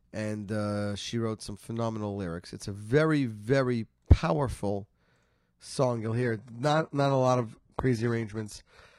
and uh, she wrote some phenomenal lyrics. It's a very, very powerful song. You'll hear not not a lot of crazy arrangements.